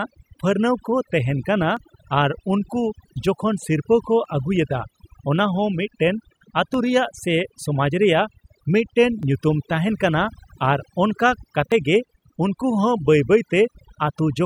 ᱯᱷᱟᱨᱱᱟᱣ ᱠᱚ ᱛᱮᱦᱮᱱ ᱠᱟᱱᱟ ᱟᱨ ᱩᱱᱠᱩ ᱡᱚᱠᱷᱚᱱ ᱥᱤᱨᱯᱟᱹ ᱠᱚ ᱟᱹᱜᱩᱭᱮᱫᱟ ᱚᱱᱟᱦᱚᱸ ᱢᱤᱫᱽᱴᱮᱱ ᱟᱹᱛᱩᱨᱮᱭᱟᱜ ᱥᱮ ᱥᱚᱢᱟᱡ ᱨᱮᱭᱟᱜ ᱢᱤᱫᱴᱮᱱ ᱧᱩᱛᱩᱢ ᱛᱟᱦᱮᱱ ᱠᱟᱱᱟ ᱟᱨ ᱚᱱᱠᱟ ᱠᱟᱛᱮᱜᱮ ᱩᱱᱠᱩ ᱦᱚᱸ ᱵᱟᱹᱭ ᱵᱟᱹᱭᱛᱮ ᱟᱹᱛᱩ